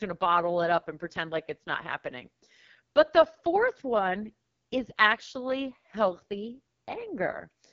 going to bottle it up and pretend like it's not happening. But the fourth one is actually healthy anger.